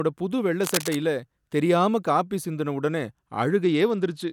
புது வெள்ள சட்டையில தெரியாம காபி சிந்துன உடனே அழுகையே வந்துருச்சு.